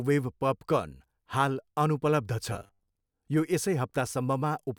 popcorn हाल अनुपलब्ध छ, यो यसै हप्तासम्ममा